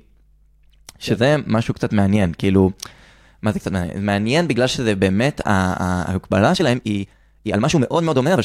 שזה משהו קצת מעניין, כאילו, מה זה קצת מעניין? מעניין בגלל שזה באמת, ההקבלה שלהם היא, היא על משהו מאוד מאוד דומה, אבל